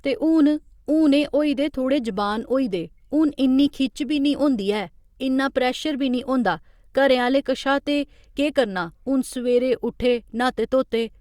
ते हुन हून एह् होई दे थोह्‌ड़े जबान होई दे हून इन्नी खिच्च बी नेईं होंदी ऐ इन्ना प्रैशर बी निं होंदा घरे आह्‌ले कशा ते केह् करना हून सवेरे उट्ठे न्हाते धोते